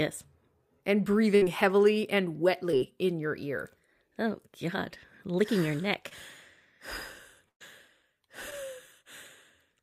Yes. And breathing heavily and wetly in your ear. Oh god, licking your neck.